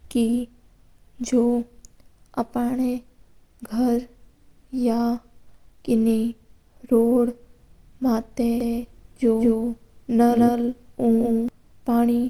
जो आपण गर या रोड माथाँ नल ऊ पानी